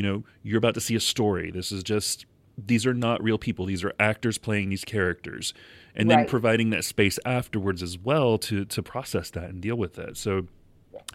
know you're about to see a story this is just these are not real people these are actors playing these characters and right. then providing that space afterwards as well to to process that and deal with it. so